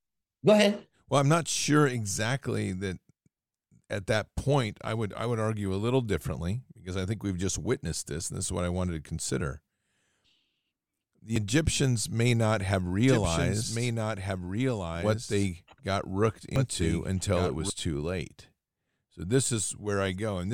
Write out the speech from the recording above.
go ahead. Well, I'm not sure exactly that at that point, I would, I would argue a little differently because I think we've just witnessed this. And this is what I wanted to consider. The Egyptians may not have realized what they got rooked into until it was too late so this is where I go, and